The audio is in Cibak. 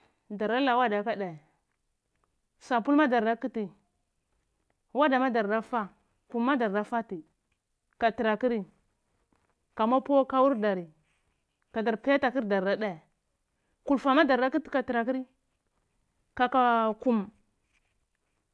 dara la wada kadae sampul ma dar da kti wada ma dar da fa kum ma darda fati ka tra kri kama pu akwa kawur dari kadar pi atakr dar da dare kul fama darda kti ka trakr kaka kum